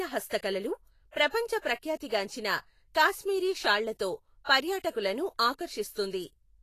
హస్తకళలు, ప్రపంచ ప్రఖ్యాతి గాంచిన కాశ్మీరీ షాళ్లతో పర్యాటకులను ఆకర్షిస్తుంది.